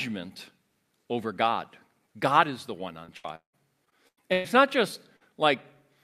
judgment over God. God is the one on trial. And it's not just like